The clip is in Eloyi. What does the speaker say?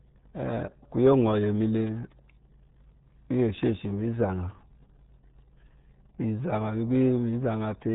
“e” kuyó ɔyomile iyesheshi izághá ízà ma mi gbá izágha té